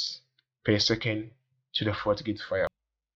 per second to the FortiGate firewall.